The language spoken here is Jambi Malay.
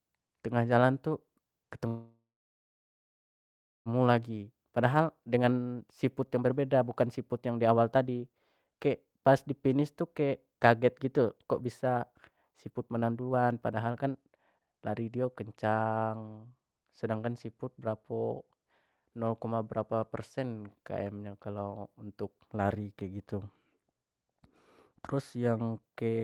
Tengah jalan tu ketemu lagi, padahal dengan siput yang berbeda bukan dengan siput yang di awal tu tadi kek pas di finish tu kek kaget gitu kok bisa siput menang duluan padahal kan lari dio kencang sedangkan siput tu berapo, nol koma berapo persen kayak nyo kalua untuk lari kek gitu terus yang kek